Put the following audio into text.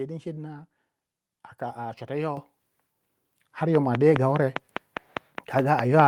din ce dina, a chwata yo har yo mwa de gaure, kaga a ywa